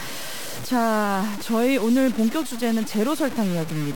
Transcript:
자, 저희 오늘 본격 주제는 제로 설탕 이야기입니다.